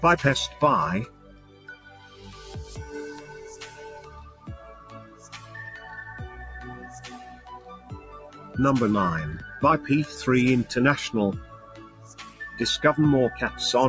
by Pestbye. Number 9, by P3 International. Discover more sonic